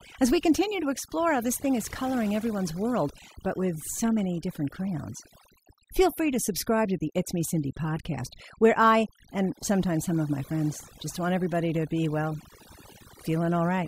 as we continue to explore how this thing is coloring everyone's world, but with so many different crayons. Feel free to subscribe to the It's Me Cindy podcast, where I, and sometimes some of my friends, just want everybody to be, well, feeling all right.